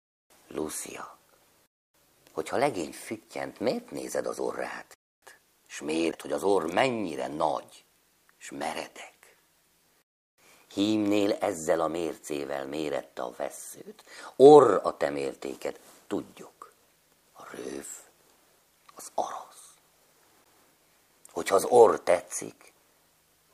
Lucia, hogyha legény füttyent, miért nézed az orrát? S méregeted, hogy az orr mennyire nagy, s meredek. Hímnél ezzel a mércével mérette a vesszőt, orr a te mértéket, tudjuk. A röv, az arasz. Hogyha az orr tetszik,